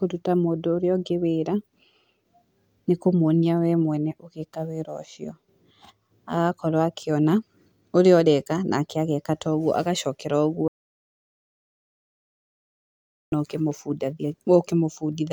kũruta mũndũ ũrĩa ũngĩ wĩra, nĩ kũmwonia wee mwene ũgĩka wĩra ũcio, agakorwo akĩona ũrĩa ũreka nake ageka ta ũguo agacokera ũguo ũna ũkĩmũbundithagia